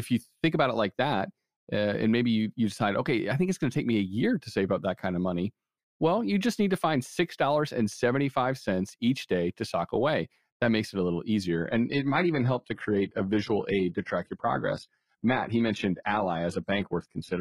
you think about it like that, uh, and maybe you, you decide, okay, I think it's going to take me a year to save up that kind of money. Well, you just need to find $6.75 each day to sock away. That makes it a little easier. And it might even help to create a visual aid to track your progress. Matt, he mentioned Ally as a bank worth considering.